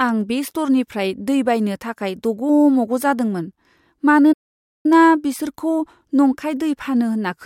आं बे स्ट'रनिफ्राय दै बायनो थाखाय दग' मग' जादोंमोन, मानोना बिसोरखौ नंखाय दै फानो होन्ना